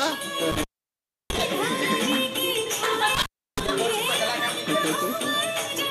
no